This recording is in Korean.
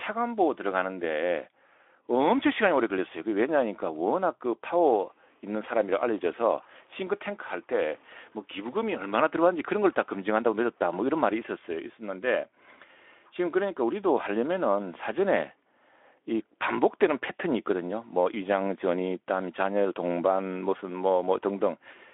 차관보 들어가는데 엄청 시간이 오래 걸렸어요. 그 왜냐하니까 워낙 그 파워 있는 사람이라 알려져서 싱크탱크 할 때 뭐 기부금이 얼마나 들어왔는지 그런 걸 다 검증한다고 내줬다뭐 이런 말이 있었어요. 있었는데 지금 그러니까 우리도 하려면은 사전에 이 반복되는 패턴이 있거든요. 뭐 위장 전입, 다음 자녀 를 동반 무슨 뭐뭐 뭐 등등